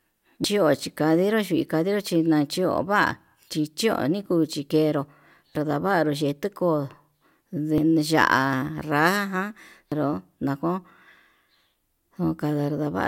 nachio chí kandenro chuy chikandero chi nachio va'a chichioni kuyii ke'e kenro ndavanru yeti ko'o ndekueni ya'á raja ján ndukandaro ndako ndukandaro ndavaro